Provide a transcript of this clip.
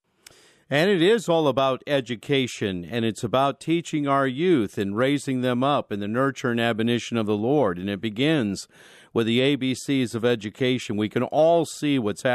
And it is all about education, and it's about teaching our youth and raising them up in the nurture and admonition of the Lord. And it begins with the ABCs of education. We can all see what's